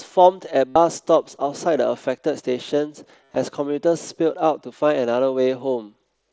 formed at bus stops outside the affected stations as commuters spilled out to find another way home